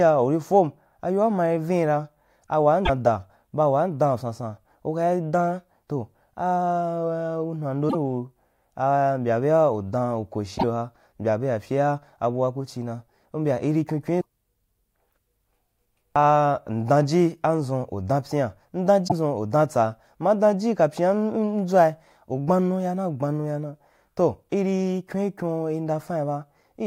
uri fom aypa mmao vunra awaa ma dan da ba ukaa m dan san san ukai dan toh a wumua ndoni woh aa mbya bea u dan u koshe yo mbya bea fyea abea ku chin uma u mbya iri kyin kyun a a mdanji andʒun u dan pyian m danji ndʒun u dan tsaa mm danji ndʒun u dan tsaa mm dangi kapyan mma mdʒwai u gban nu yane ugbanu yana, toh in kyin kyon ndafain ba ki